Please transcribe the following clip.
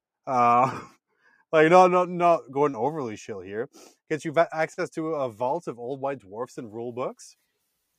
Uh, like no not not going overly chill here gets you access to a vault of old white dwarfs and rule books